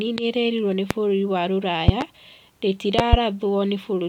niriririirwe ni bũrũri wa Ruraya rĩtĩrathwa ni bũrũri